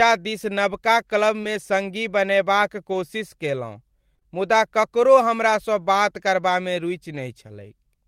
दिस नबका क्लब में सङ्गी बनएबाक कोशिश केलहुँ मुदा ककरो हमरासँ बात करबामे रूचि नहि छलैक ।